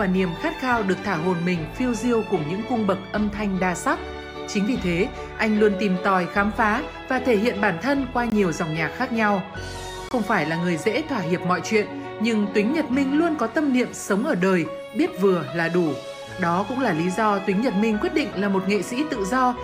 niềm khát khao được thả hồn mình phiêu diêu cùng những cung bậc âm thanh đa sắc. Chính vì thế, anh luôn tìm tòi, khám phá và thể hiện bản thân qua nhiều dòng nhạc khác nhau. Không phải là người dễ thỏa hiệp mọi chuyện, nhưng Tuấn Nhật Minh luôn có tâm niệm sống ở đời, biết vừa là đủ đó cũng là lý do Tuấn Nhật Minh quyết định là một nghệ sĩ tự do